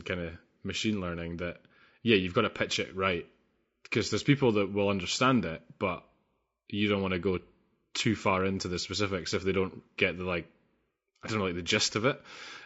kind of machine learning that, yeah, you've got to pitch it right because there's people that will understand it, but you don't want to go too far into the specifics if they don't get the like, I don't know, like the gist of it.